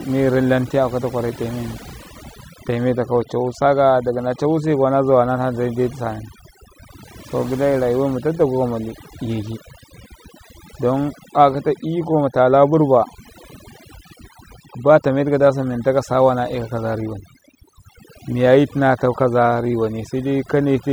melante akata kwarai taimetau kawai causakaya na cawase kuwa naꙁawa nana ndetu sanani saboka ɡiɗai rayuwai mutau daɡu kama yeke don a'akata iko matala burba batame tikaɗa samen taka sawana eka kaza riwau miyayi tinata kaza riwau said aka naite